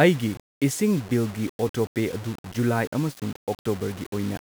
ꯑꯩꯒꯤ ꯏꯁꯤꯡ ꯕꯤꯜꯒꯤ ꯑꯣꯇꯣꯄꯦ ꯑꯗꯨ ꯖꯨꯂꯥꯏ ꯑꯃꯁꯨꯡ ꯑꯣꯛꯇꯣꯕꯔꯒꯤ ꯑꯣꯏꯅ